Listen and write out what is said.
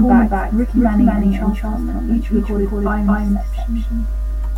cornerbacks Ricky Manning and Charles Tillman each recorded five interceptions.